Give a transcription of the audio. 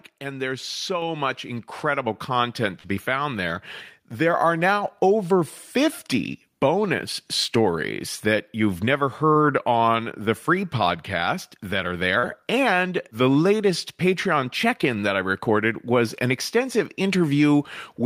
And there's so much incredible content to be found there. There are now over 50 bonus stories that you've never heard on the free podcast that are there. And the latest Patreon check in that I recorded was an extensive interview